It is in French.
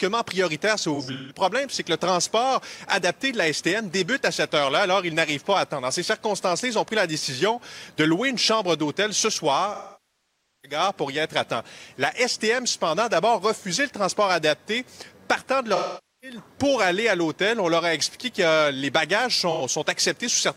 prioritaire, si vous voulez. Mais le problème, c'est que le transport adapté de la STM débute à cette heure-là, alors ils n'arrivent pas à attendre. Dans ces circonstances-là, ils ont pris la décision de louer une chambre d'hôtel ce soir gare pour y être à temps. La STM, cependant, d'abord refusé le transport adapté partant de leur pour aller à l'hôtel. On leur a expliqué que euh, les bagages sont, sont, acceptés sous certaines